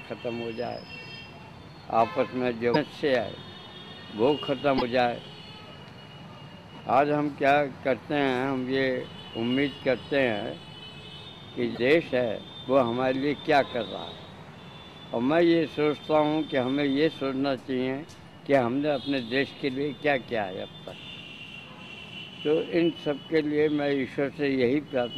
ख़त्म हो जाए आपस में जो वैमनस से आए वो ख़त्म हो जाए आज हम क्या करते हैं हम ये उम्मीद करते हैं कि देश है वो हमारे लिए क्या कर रहा है और मैं ये सोचता हूँ कि हमें ये सोचना चाहिए कि हमने अपने देश के लिए क्या किया है अब तक तो इन सब के लिए मैं ईश्वर से यही प्रार्थना